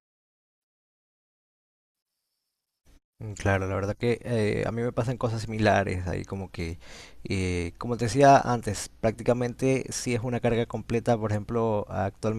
Mm, Claro, la verdad que eh, a mí me pasan cosas similares ahí, como que, eh, como te decía antes, prácticamente sí es una carga completa, por ejemplo,